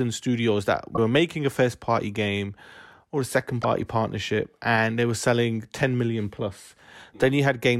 studios that were making a first party game or a second party partnership and they were selling 10 million plus then you had games